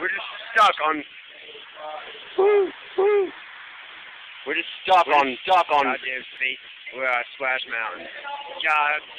We're just stuck on. Woo! We're just stuck on goddamn feet. We're at Splash Mountain. God